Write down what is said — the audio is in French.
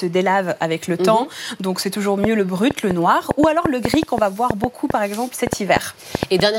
délave avec le mhm. temps, donc c'est toujours mieux le brut, le noir, ou alors le gris qu'on va voir beaucoup, par exemple, cet hiver. Et dernière